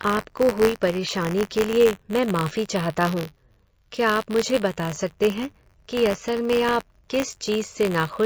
आपको हुई परेशानी के लिए मैं माफी चाहता हूँ। क्या आप मुझे बता सकते हैं कि असल में आप किस चीज़ से नाखुश